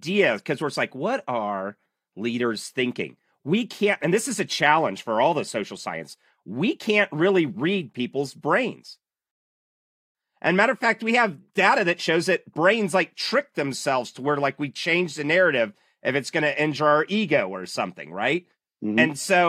idea because we're like, what are leaders thinking? We can't, and this is a challenge for all the social science. We can't really read people's brains. And matter of fact, we have data that shows that brains like trick themselves to where like we change the narrative if it's going to injure our ego or something, right? Mm-hmm. And so,